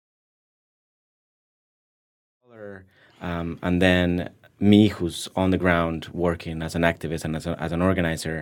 have Sylvia, who's a scholar, um, and then me, who's on the ground working as an activist and as, a, as an organizer,